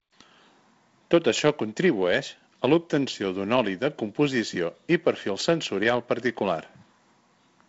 Tot això contribueix a l'obtenció d'un oli de composició i perfil sensorial particular.